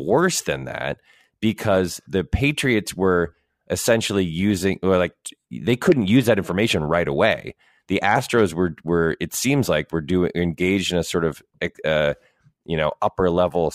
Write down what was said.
worse than that because the Patriots were essentially using, or like, they couldn't use that information right away. The Astros were, were it seems like, were doing engaged in a sort of, uh, you know, upper level